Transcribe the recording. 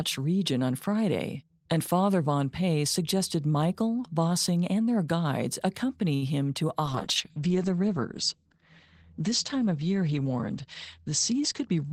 region on Friday, and Father Von Pei suggested Michael, Vossing, and their guides accompany him to Och via the rivers. This time of year, he warned, the seas could be